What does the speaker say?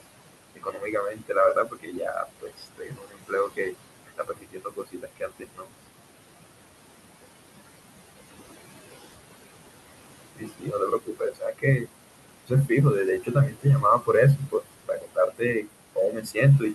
económicamente, la verdad, porque ya pues estoy en un empleo que me está permitiendo cositas que antes no. Sí, sí, no te preocupes, sabes que eso es fijo, de de hecho también te llamaba por eso, pues para contarte cómo me siento y que